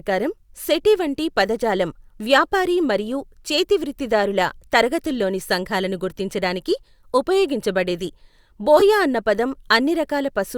ప్రకారం, సెఠి వంటి పదజాలం వ్యాపారి మరియు చేతివృత్తిదారుల తరగతుల్లోని సంఘాలను గుర్తించడానికి ఉపయోగించబడేది, బోయ అన్న పదం అన్ని రకాల పశువుల